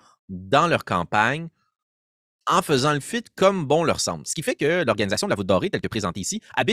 dans leur campagne en faisant le fit comme bon leur semble. Ce qui fait que l'organisation de la voûte dorée, telle que présentée ici, habite